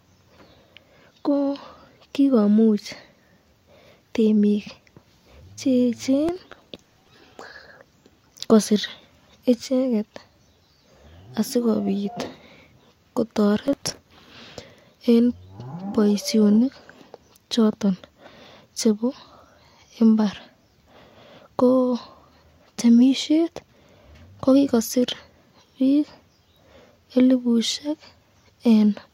ko kikomuch temik cheechen kosir icheket asikobit kotoret eng boisyonik choton chebo imbar, ko temisyet ko kikosir bik elipushek eng